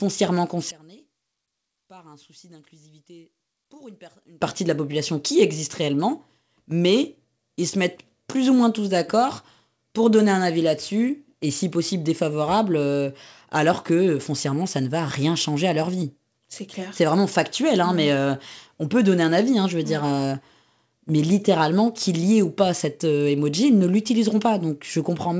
foncièrement concernés par un souci d'inclusivité pour une, partie de la population qui existe réellement, mais ils se mettent plus ou moins tous d'accord pour donner un avis là-dessus, et si possible défavorable, euh, alors que foncièrement, ça ne va rien changer à leur vie. C'est clair. C'est vraiment factuel, hein, mais euh, on peut donner un avis, hein, je veux dire. Euh, mais littéralement, qu'il y ait ou pas cette euh, emoji, ils ne l'utiliseront pas. Donc je comprends